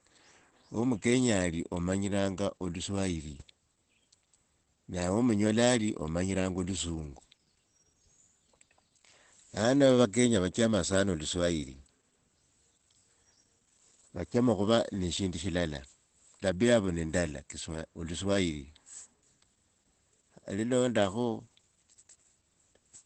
Wo mukenya omanyilanga khuluswahili na wo munyolo ali omyanyilanga khulusungu lano vakenya vachama sana oluswahili vachema khuva ne shindu shilala tabia yavo ne ndala kiswa- oluswahili lilondakhu